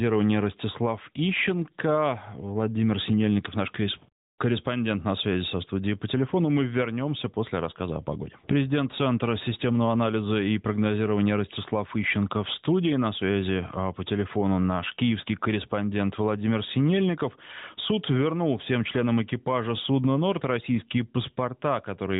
прогнозирования Ростислав Ищенко, Владимир Синельников, наш корреспондент на связи со студией по телефону. Мы вернемся после рассказа о погоде. Президент Центра системного анализа и прогнозирования Ростислав Ищенко в студии. На связи а, по телефону наш киевский корреспондент Владимир Синельников. Суд вернул всем членам экипажа судна «Норд» российские паспорта, которые